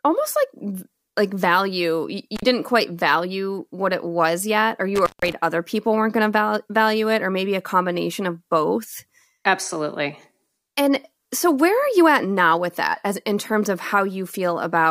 almost like like value you didn't quite value what it was yet or you other people weren't going to val- value it or maybe a combination of both absolutely and so where are you at now with that as in terms of how you feel about